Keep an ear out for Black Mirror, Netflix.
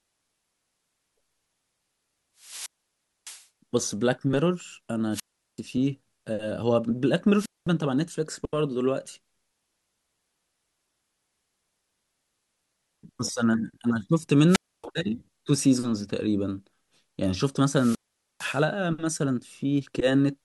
بس بلاك ميرور انا فيه آه، هو بلاك ميرور تبع نتفليكس برضه دلوقتي بس انا انا شفت منه حوالي تو سيزونز تقريبا يعني شفت مثلا حلقة مثلا فيه كانت